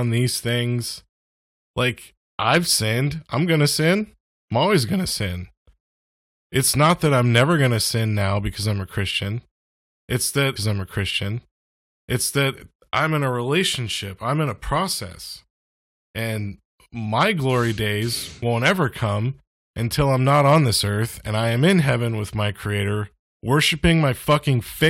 on these things. Like, I've sinned. I'm going to sin. I'm always going to sin. It's not that I'm never going to sin now because I'm a Christian. It's that I'm in a relationship, I'm in a process. And my glory days won't ever come until I'm not on this earth and I am in heaven with my Creator, worshiping my fucking face